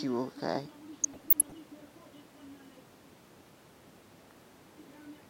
chiwo kae.